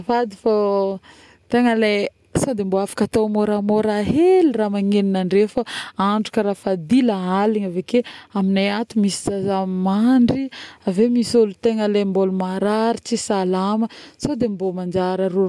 zafady ,fô tegna le, sôdy mba afaka atô môramôra hely raha-magnenonandre fô andro kara fa dila aligny, aveke aminay ato misy zaza mandry, aveo misy olo tegna mbola le marary tsy salama, sôdy mba